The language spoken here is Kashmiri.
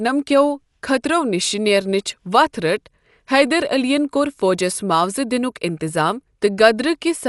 کٮ۪و خطرو نِش نیرنیرنٕچ وتھ رٕٹ ، حیدر علین کوٚر فوجس معاوضہٕ دِنُک انتظام تہٕ غدرٕكۍ